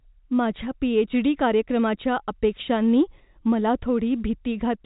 माझ्या पीएचडी कार्यक्रमाच्या अपेक्षांनी मला थोडी भीती